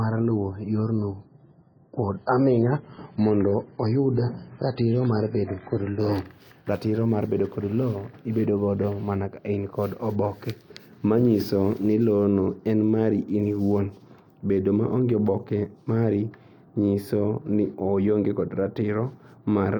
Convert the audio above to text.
mar luo yorno kod aming'a mondo oyud ratiro mar bedo kod loo mibedo godo mana ka in kod oboke manyisoni loo no en mari in iwuon. Bedo maonge oboke mari nyiso ni ionge kod ratiro mar